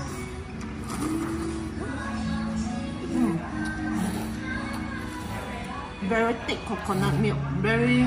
Mm. Very thick coconut milk, very